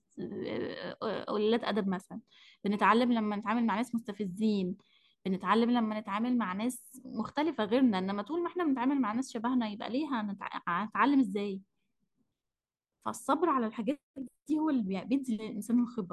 آه، آه، قليلات ادب مثلا بنتعلم لما نتعامل مع ناس مستفزين بنتعلم لما نتعامل مع ناس مختلفة غيرنا انما طول ما احنا بنتعامل مع ناس شبهنا يبقى ليه هنتع- هنتعلم ازاي فالصبر على الحاجات دي هو اللي بي- بيدي للإنسان الخبرة